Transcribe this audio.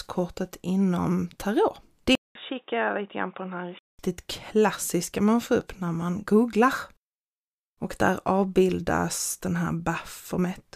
djävulskortet inom tarot. Dels kikar jag lite grann på den här riktigt klassiska man får upp när man googlar. Och där avbildas den här Baphomet,